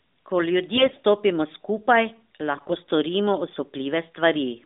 Ko ljudje stopimo skupaj, lahko storimo osupljive stvari.